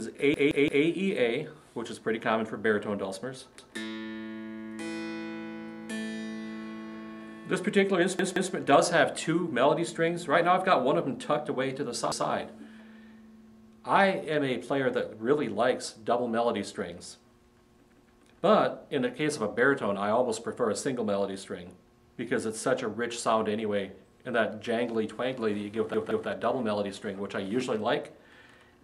AEA, which is pretty common for baritone dulcimers. This particular instrument does have two melody strings. Right now I've got one of them tucked away to the side. I am a player that really likes double melody strings. But in the case of a baritone, I almost prefer a single melody string because it's such a rich sound anyway, and that jangly twangly that you get with that double melody string, which I usually like,